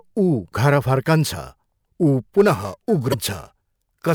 ऊ घर फर्कन्छ, ऊ पुनः उग्र हुन्छ।